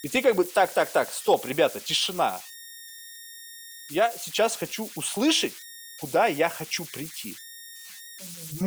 И ты как бы так, так, так, стоп, ребята, тишина. Я сейчас хочу услышать, куда я хочу прийти. Мука